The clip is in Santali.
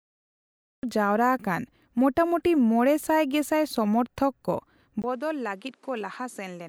ᱡᱟᱣᱨᱟ ᱟᱠᱟᱱ ᱢᱚᱴᱟᱢᱚᱴᱤ ᱢᱚᱲᱮ ᱥᱟᱭ ᱜᱮᱥᱟᱭ ᱥᱚᱢᱚᱨᱛᱷᱚᱠ ᱠᱚ ᱵᱚᱫᱚᱞ ᱞᱟᱹᱜᱤᱫ ᱠᱚ ᱞᱟᱦᱟ ᱥᱮᱱ